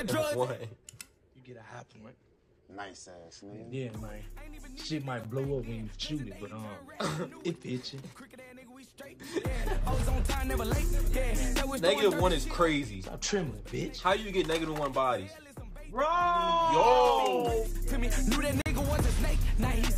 a drug. You get a high point. Nice ass nigga. Yeah, man. Shit might blow up when you shoot it, but um, it pitching. negative one is crazy. Stop trembling, bitch. How you get negative one bodies? Bro! Yo! To me, knew that nigga was a snake. Now he's